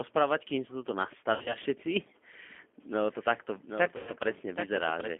rozprávať, kým sa toto nastavia všetci. No to takto, takto to presne vyzerá, že